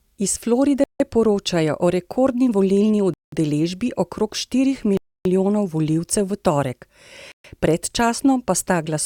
Iz Floride poročajo o rekordni volilni udeležbi okrog štirih milijonov volivcev v torek, predčasno pa sta